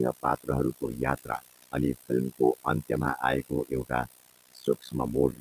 पात्रहरूको यात्रा अनि फिल्मको अन्त्यमा आएको एउटा सूक्ष्म मोडले